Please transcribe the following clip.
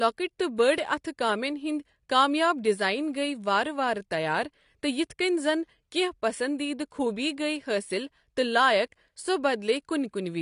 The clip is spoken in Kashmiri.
لۄکٕٹۍ تہٕ بٔڑۍ اَتھہٕ کٲمٮ۪ن ہٕنٛد کامیاب ڈیزائن گٔیہ وارٕ وار تیار تہٕ یتھ کینۍ زَن کینٛہہ پسنٛدیٖدٕ خوٗبیہٕ گٔیۍ حٲصِل تہٕ لایَق سۄ بدلے کُنہِ کُنہِ